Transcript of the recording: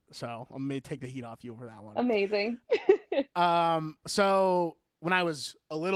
So I'm going to take the heat off you for that one. Amazing. um, so when I was a little